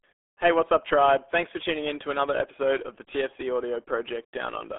Hey, what's up, tribe? Thanks for tuning in to another episode of the TFC Audio Project Down Under.